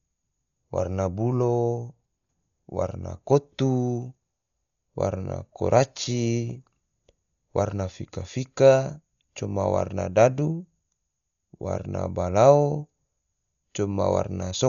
warna bulo, warna kotu, warna kuraci, warna fika-fika, coma warna dadu, warna balao, coma warna